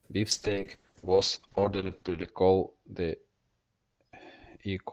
beefsteak was ordered to recall the E.